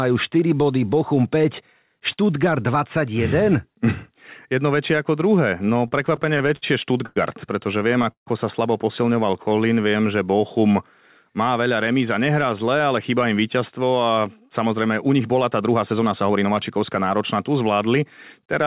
majú 4 body, Bochum 5, Stuttgart 21? Jedno väčšie ako druhé. No prekvapenie väčšie Stuttgart, pretože viem, ako sa slabo posilňoval Kolín, viem, že Bochum má veľa remíz a nehrá zle, ale chýba im víťazstvo a Samozrejme, u nich bola tá druhá sezóna, sa hovorí Nováčikovská náročná, tu zvládli. Teraz